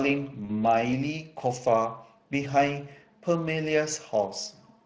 selling Maili Kofta behind Permelia's house